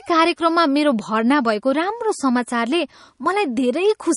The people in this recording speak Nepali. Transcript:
कार्यक्रममा मेरो भर्ना भएको राम्रो समाचारले मलाई धेरै